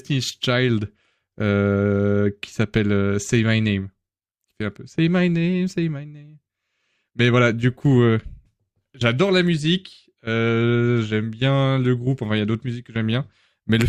Destiny's Child euh, qui s'appelle euh, Say My Name. Qui fait un peu Say My Name, Say My Name. Mais voilà, du coup, euh, j'adore la musique. euh, j'aime bien le groupe. Enfin, il y a d'autres musiques que j'aime bien. Mais le